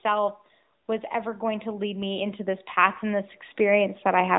myself, was ever going to lead me into this path and this experience that I have